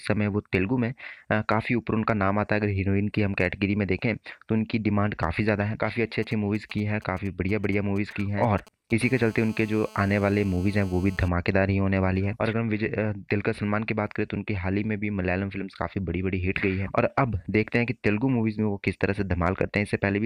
समय वो तेलुगु में काफ़ी ऊपर उनका नाम आता है अगर हीरोइन की हम कैटेगरी में देखें तो उनकी डिमांड काफ़ी ज़्यादा है काफ़ी अच्छी अच्छी मूवीज़ की हैं काफ़ी बढ़िया बढ़िया मूवीज़ की हैं और इसी के चलते उनके जो आने वाले मूवीज़ हैं वो भी धमाकेदार ही होने वाली है और अगर हम विजय दिलकर सलमान की बात करें तो उनकी हाल ही में भी मलयालम फिल्म काफ़ी बड़ी बड़ी हिट गई है और अब देखते हैं कि तेलुगू मूवीज़ में वो किस तरह से धमाल करते हैं इससे पहले भी